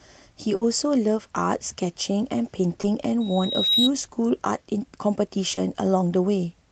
he also art sketching and painting and won a few school art in competition along the way